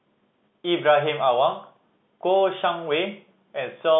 Ibrahim Awang Kouo Shang Wei and Saw